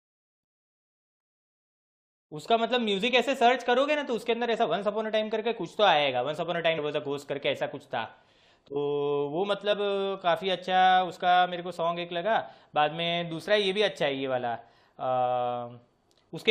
उसका मतलब म्यूजिक ऐसे सर्च करोगे ना तो उसके अंदर ऐसा वंस अपॉन अ टाइम करके कुछ तो आएगा once upon a time was a ghost करके ऐसा कुछ था तो वो मतलब अ, काफी अच्छा उसका मेरे को सॉन्ग एक लगा बाद में दूसरा ये भी अच्छा है ये वाला अ, उसके